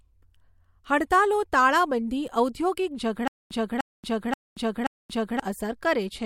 હડતાલો તાળાબંધી ઔદ્યોગિક ઝઘડાઓ અસર કરે છે.